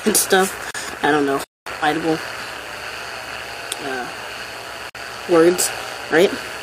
and stuff. I don't know, flyable uh, words right?